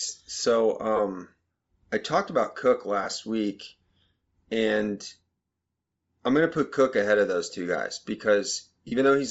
so um, I talked about Cook last week, and I'm going to put Cook ahead of those two guys because even though he's